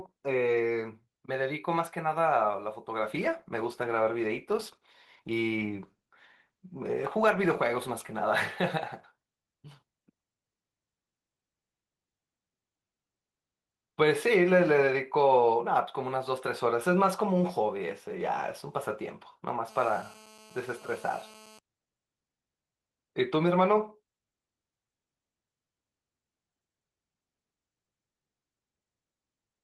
eh, me dedico más que nada a la fotografía, me gusta grabar videitos y eh, jugar videojuegos más que nada. Pues sí, le, le dedico nada, pues como unas dos, tres horas. Es más como un hobby ese, ya, es un pasatiempo, nomás para desestresar. ¿Y tú, mi hermano?